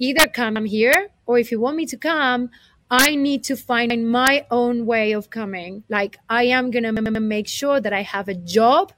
either come here, or if you want me to come, I need to find my own way of coming. Like, I am going to make sure that I have a job